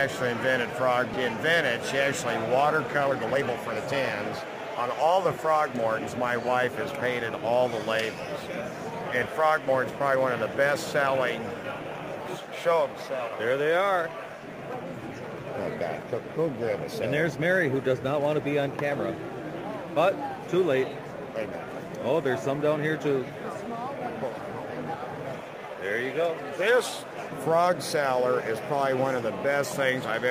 actually invented Frog she invent it, she actually watercolored the label for the tins on all the Frog Mortons, my wife has painted all the labels. And Frog Morton's probably one of the best selling, show them selling. There they are. Oh God, go, go grab us. And there's Mary who does not want to be on camera. But, too late. Amen. Oh, there's some down here too. There you go. This frog cellar is probably one of the best things I've